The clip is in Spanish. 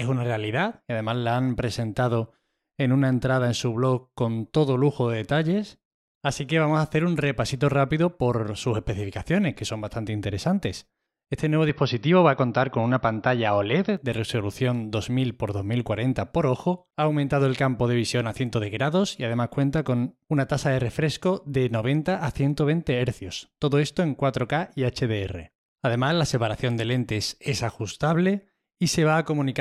una realidad y además la han presentado en una entrada en su blog con todo lujo de detalles. Así que vamos a hacer un repasito rápido por sus especificaciones, que son bastante interesantes. Este nuevo dispositivo va a contar con una pantalla OLED de resolución 2000x2040 por ojo, ha aumentado el campo de visión a de grados y además cuenta con una tasa de refresco de 90 a 120 Hz, todo esto en 4K y HDR. Además, la separación de lentes es ajustable y se va a comunicar